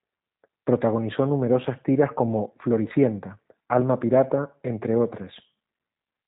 Protagonizó numerosas tiras como "Floricienta", "Alma pirata", entre otras.